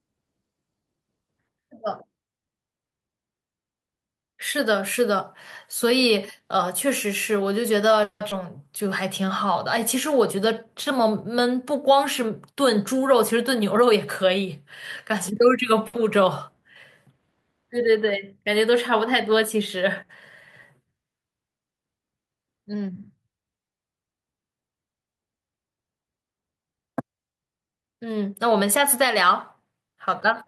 是的，是的，是的，所以呃，确实是，我就觉得这种就还挺好的。哎，其实我觉得这么焖，不光是炖猪肉，其实炖牛肉也可以，感觉都是这个步骤。对对对，感觉都差不太多，其实。嗯嗯，那我们下次再聊。好的，